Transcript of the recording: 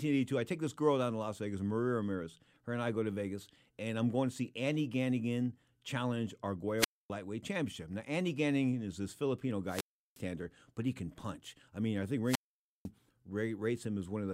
1982, I take this girl down to Las Vegas, Maria Ramirez. Her and I go to Vegas, and I'm going to see Andy Ganigan challenge Arguello lightweight championship. Now, Andy Ganigan is this Filipino guy. left-hander, but he can punch. I mean, I think rates him as one of the